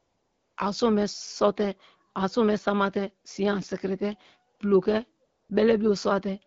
aru sun me sote aru sun me samate sin ani sikirite pulo ke bele bio swate